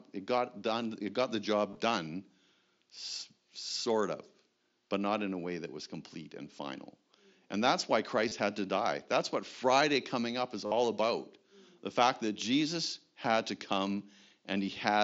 it got, done, it got the job done, s- sort of but not in a way that was complete and final. And that's why Christ had to die. That's what Friday coming up is all about the fact that Jesus had to come and he had